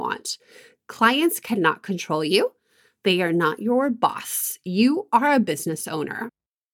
want. Clients cannot control you, they are not your boss. You are a business owner.